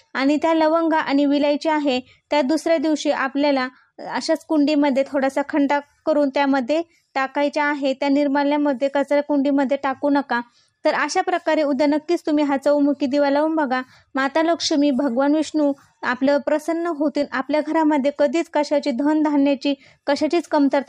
आणि त्या लवंग आणि विलायची आहे त्या दुसऱ्या दिवशी आपल्याला अशाच कुंडीमध्ये थोडासा खंडा करून त्यामध्ये टाकायच्या आहे त्या निर्माल्यामध्ये कचराकुंडीमध्ये टाकू नका तर अशा प्रकारे उद्या नक्कीच तुम्ही हा चौमुखी दिवा लावून बघा माता लक्ष्मी भगवान विष्णू आपलं प्रसन्न होतील आपल्या घरामध्ये कधीच कशाची धन धान्याची कशाचीच कमतरता